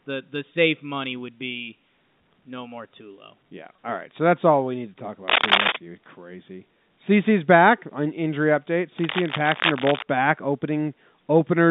the the safe money would be no more Tulo. Yeah. All right. So that's all we need to talk about Tulowitzki. Crazy. CC's back. on injury update. CC and Paxton are both back. Opening openers